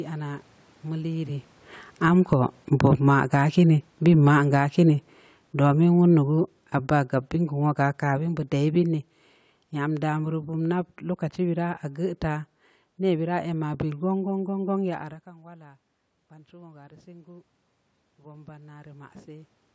anaa mu lii rii, amko nbob nmaa geu aah kiini, biin man geu aah kiini, domin nwundu gu baa gab bin geu woga kah bun bit ii daa bun dii, nyam dam beud dii, vom nab lokaci beud ii geu taa, neh beud dai ehmmaah bil gong-gong-gong, yaa aah raa kan wlaa, kpansi woga rii sen geu, vom badn naa rii maa seh,